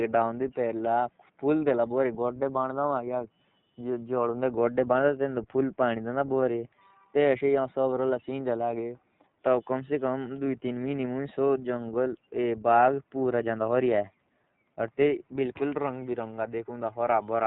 विरंगे और बांके